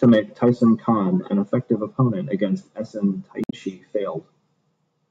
to make Taisun Khan an effective opponent against Esen Taishi failed.